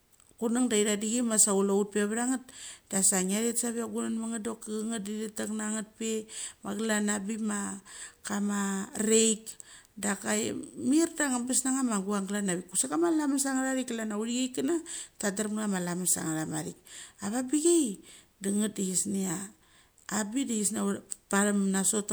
Kunga da ithadicae maga kuleut pa van get da sa ngeth save gunengmit nget. Deki nget da thi tek nanget pe, ma klan avik ma reke. Daka mir da angbest na chama gung lan avik. Kusek kama lamas anchathik klan. Authia kana tadrem nge chama lamas ancathik klan. Authimana tadrem nge chama lamas anchathik. da nget dekusingi cha patham nagot